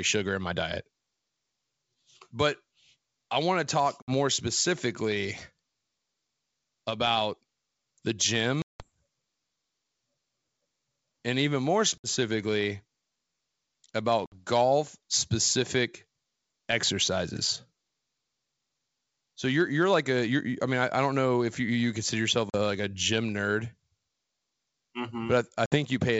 sugar in my diet. But I want to talk more specifically about the gym and even more specifically about golf specific exercises. So you're you're like a you're I mean I, I don't know if you you consider yourself like a gym nerd. Mm-hmm. But I, I think you pay